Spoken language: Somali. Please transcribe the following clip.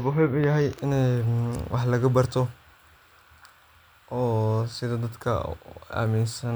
muhim uyahay ini wax laga barto oo sida dadka aaminsan